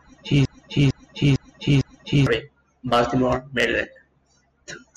He is Cemetery, Baltimore, Maryland.